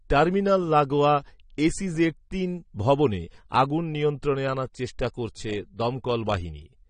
terminal লাগোয়া ‘SEZ তিন’ ভবনে আগুন নিয়ন্ত্রণে আনার চেষ্টা করছে দমকল বাহিনী